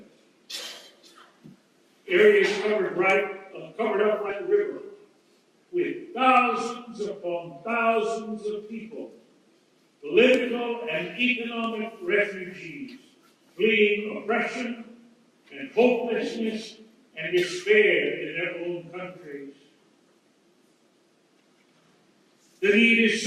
States. Areas covered right uh, covered up that river with thousands upon thousands of people, political and economic refugees, fleeing oppression and hopelessness and despair in their own countries. The need is